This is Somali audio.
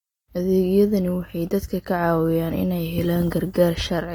Adeegyadani waxay dadka ka caawiyaan inay helaan gargaar sharci.